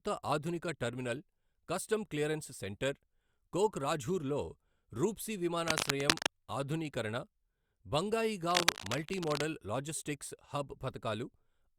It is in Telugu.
ఆధునిక terminal, custom clearance centre, Kokrajhar లో రూప్సీ విమానాశ్రయం ఆధునీకరణ, Bongaigaon multi modal logistics hub పథకాలు